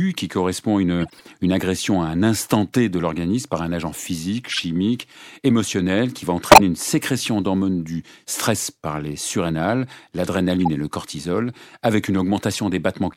qui correspond à une agression à un instant T de l'organisme par un agent physique, chimique, émotionnel qui va entraîner une sécrétion d'hormones du stress par les surrénales, l'adrénaline et le cortisol, avec une augmentation des battements